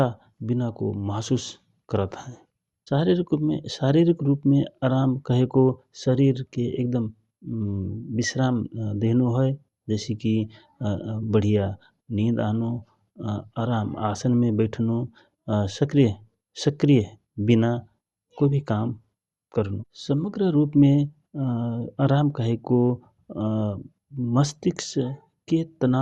विनाको महशुस करतहए । शारिरिक रूपमे अराम कहो कि शरिरके एक दम विश्राम देनो हए जैसी कि वढिया निद आनो, अराम आसनमे बैठनोसक्रिय विना काम करन । समग्र रूपमे अराम कहेको मस्तिक्सके तनाब